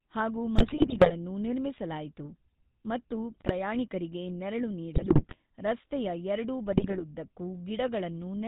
ಹಾಗೂ ಮಸೀದಿಗಳನ್ನು ನಿರ್ಮಿಸಲಾಯಿತು ಮತ್ತು ಪ್ರಯಾಣಿಕರಿಗೆ ನೆರಳು ನೀಡಲು ರಸ್ತೆಯ ಎರಡೂ ಬದಿಗಳುದ್ದಕ್ಕೂ ಗಿಡಗಳನ್ನು